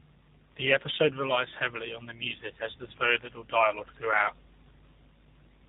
The episode relies heavily on the music as there's very little dialogue throughout.